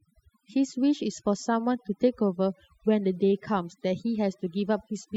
his wish is for someone to take over when the day comes that he has to give up his